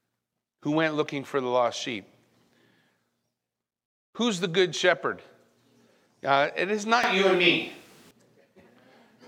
Who went looking for the lost sheep? Who's the good shepherd? Uh, it is not you and me.